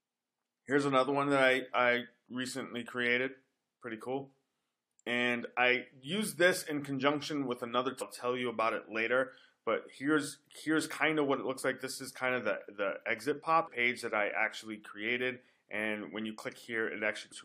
Here's another one that I, I recently created. Pretty cool. And I use this in conjunction with another tool, I'll tell you about it later. But here's here's kind of what it looks like. This is kind of the, the exit pop, page that I actually created. And when you click here, it actually